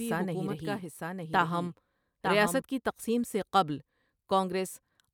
بھی حکومت کا حصہ نہیں رہی، تاہم، ریاست کی تقسیم سے قبل کانگریس